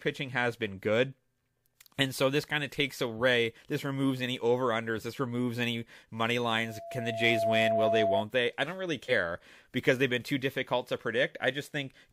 pitching has been good. And so this kind of takes away, this removes any over unders, this removes any money lines. Can the Jays win? Will they? Won't they? I don't really care because they've been too difficult to predict. I just think